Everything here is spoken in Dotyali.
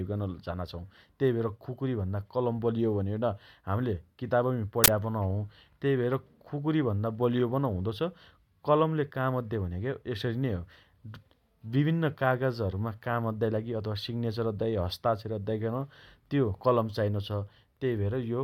झाना छौँ । तेइ भएर खुकुरी भन्दा कलम बलियो हो भनिकन हम्ले किताबमी पण्या पन हौँ । तेइभएर खुकुरी भन्दा बलियो पन हुँदोछ । कलमले काम अद्दे भनेको यसरी नै हो । विभिन्न कागजहरुमा काम अद्दाइ लागि अथवा सिग्नेचर अद्दाइ लागि, हस्ताक्षर अद्दाइकन त्यो कलम चाइनोछ । तेइ भएर यो